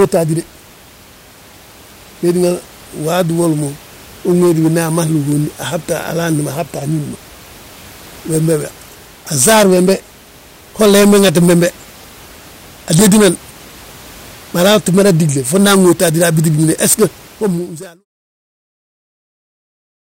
hatide. We tínga waati woli mo, uwéeti binyaa amahlu uhondi ahabte alaanti ma ahabte anín ma. Wembe, wi asaar wembe, holla hembe ŋatim bembe, adéti nan, bari aa tti mada tigle, fondi aŋóote hatíde abiti biñín hesgo hommu fnse alóodu bindiŋ; Mbo